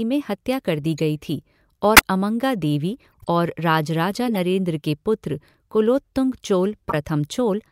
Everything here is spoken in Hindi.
में हत्या कर दी गई थी और अम्मंगा देवी और राजराजा नरेंद्र के पुत्र कुलोत्तुंग चोल प्रथम चोल